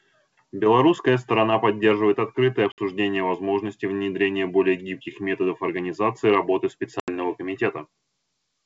Белорусская сторона поддерживает открытое обсуждение возможности внедрения более гибких методов организации работы Специального комитета.